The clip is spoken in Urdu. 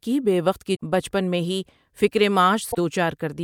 کی بے وقت کی بچپن میں ہی فکر معاش دو چار کر